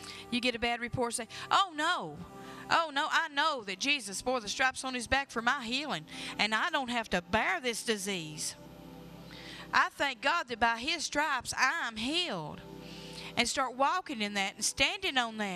You get a bad report, say, Oh no, Oh, no, I know that Jesus bore the stripes on his back for my healing, and I don't have to bear this disease. I thank God that by his stripes I am healed. And start walking in that and standing on